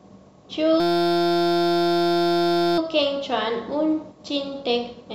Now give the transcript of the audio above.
Chew Kheng Chuan Oon Jin Teik